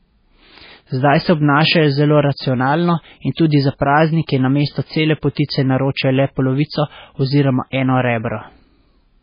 Zdaj se obnašajo zelo racionalno in tudi za praznike namesto cele potice naročijo le polovico oziroma eno rebro.